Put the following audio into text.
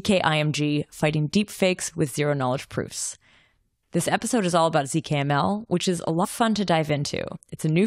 ZKIMG Fighting Deepfakes with Zero Knowledge Proofs. This episode is all about ZKML, which is a lot of fun to dive into. It's a new